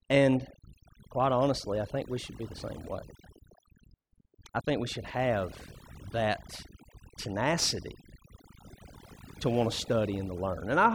And quite honestly, I think we should be the same way. I think we should have that tenacity to want to study and to learn. And I